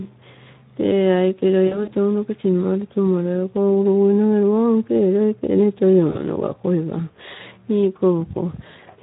tee aike loi ogo ginimoru ogo touno ege ligoro, iko tee ee koguruguinoge tee toi ee iko loi on-onogoipakam iko poko,